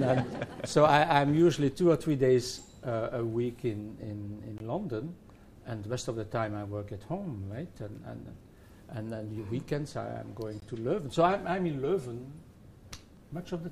um, so I, am usually two or three days uh, a week in, in, in london and the rest of the time i work at home right and, and, and then the weekends I, am going to leuven so i'm, I'm in leuven much of the